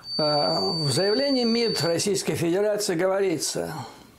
Э, в заявлении МИД Российской Федерации говорится,